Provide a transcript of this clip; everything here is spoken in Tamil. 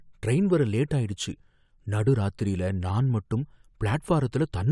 ட்ரெயின் வர லேட் ஆயிடுச்சு, நடுராத்திரில நான் மட்டும் பிளாட்ஃபாரத்ல